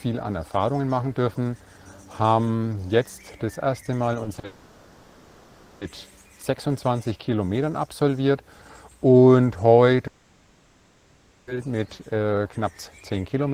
viel an Erfahrungen machen dürfen, haben jetzt das erste Mal unsere mit 26 Kilometern absolviert und heute gechillt mit äh, knapp 10